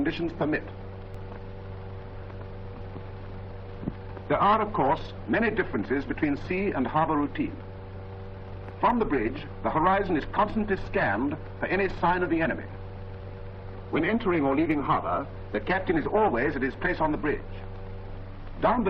conditions permit. There are, of course, many differences between sea and harbour routine. From the bridge, the horizon is constantly scanned for any sign of the enemy. When entering or leaving harbour, the captain is always at his place on the bridge. Down